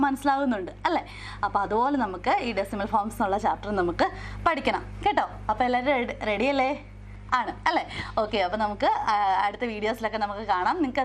മനസ്സിലാകുന്നുണ്ട് അല്ലേ അപ്പോൾ അതുപോലെ നമുക്ക് ഈ ഡെസിമൽ ഫോംസ് എന്നുള്ള ചാപ്റ്റർ നമുക്ക് പഠിക്കണം കേട്ടോ അപ്പോൾ എല്ലാവരും റെഡിയല്ലേ ആണ് അല്ലേ ഓക്കെ അപ്പോൾ നമുക്ക് അടുത്ത വീഡിയോസിലൊക്കെ നമുക്ക് കാണാം നിങ്ങൾക്ക്